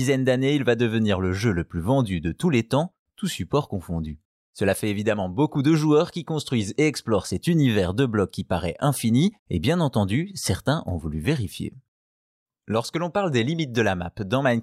dizaine d'années, il va devenir le jeu le plus vendu de tous les temps, tout support confondu. Cela fait évidemment beaucoup de joueurs qui construisent et explorent cet univers de blocs qui paraît infini, et bien entendu, certains ont voulu vérifier. Lorsque l'on parle des limites de la map dans